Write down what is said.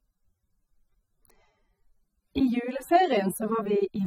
I juleferien så var vi i